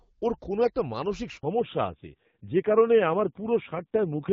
ওর কোনও একটা মানসিক সমস্যা আছে, যে কারণে আমার পুরো শার্টটায় মুখের